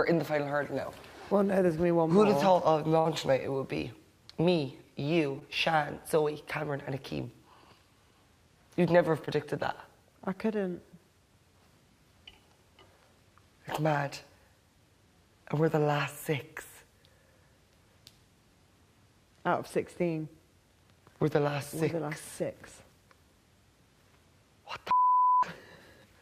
in the final hurdle now. Well, now there's going to be one Who'd have thought of launch night it would be? Me, you, Shan, Zoe, Cameron and Akeem. You'd never have predicted that. I couldn't. It's mad. And we're the last six. Out of 16. We're the last six. We're the last six. What